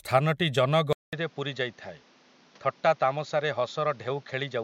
ସ୍ଥାନଟି ଜନଗହଳିରେ ପୂରି ଯାଇଥାଏ, ଥଟ୍ଟା ତାମସାରେ ହସର ଢେଉ ଖେଳି